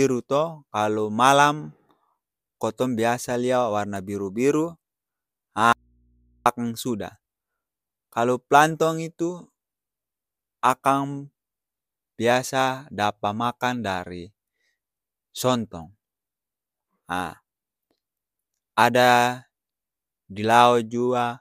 to, kalo malam kotong biasa lia warna biru-biru, ha akang sudah. Kalo planktong itu akang biasa dapa makang dari sontong. Ha ada di lao jua